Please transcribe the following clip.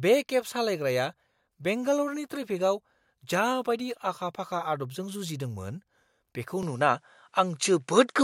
बे केब सालायग्राया बेंगाल'रनि ट्रेफिकआव जाबायदि आखा-फाखा आदबजों जुजिदोंमोन, बेखौ नुना आं जोबोद